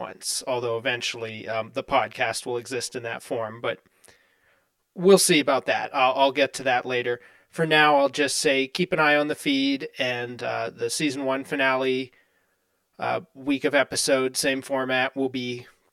once. Although eventually um, the podcast will exist in that form, but we'll see about that. I'll, I'll, get to that later. For now, I'll just say keep an eye on the feed and uh, the season one finale uh, week of episode, same format, will be